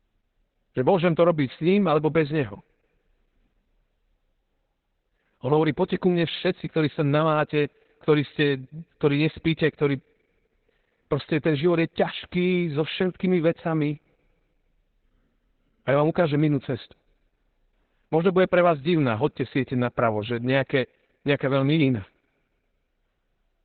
Že môžem to robiť s ním alebo bez neho. On hovorí, poďte ku mne všetci, ktorí sa namáte, ktorí, ste, ktorí nespíte, ktorí... Proste ten život je ťažký so všetkými vecami. A ja vám ukážem inú cestu. Možno bude pre vás divná, hodte siete napravo, že nejaké, nejaká veľmi iná.